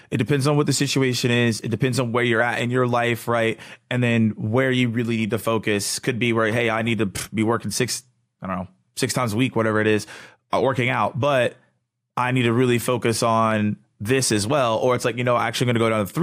it depends on what the situation is it depends on where you're at in your life right and then where you really need to focus could be where hey i need to be working six i don't know six times a week whatever it is uh, working out but i need to really focus on this as well or it's like you know I'm actually going to go down